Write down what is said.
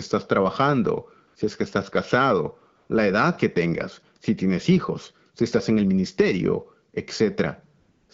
estás trabajando, si es que estás casado, la edad que tengas, si tienes hijos, si estás en el ministerio, etc.